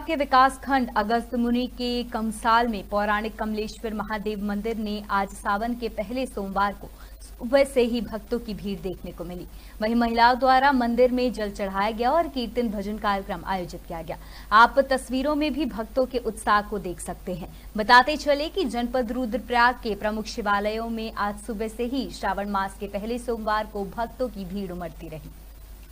के विकास खंड अगस्त मुनि के कमसाल में पौराणिक कमलेश्वर महादेव मंदिर ने आज सावन के पहले सोमवार को सुबह से ही भक्तों की भीड़ देखने को मिली वही महिलाओं द्वारा मंदिर में जल चढ़ाया गया और कीर्तन भजन कार्यक्रम आयोजित किया गया आप तस्वीरों में भी भक्तों के उत्साह को देख सकते हैं बताते चले कि जनपद रुद्रप्रयाग के प्रमुख शिवालयों में आज सुबह से ही श्रावण मास के पहले सोमवार को भक्तों की भीड़ उमड़ती रही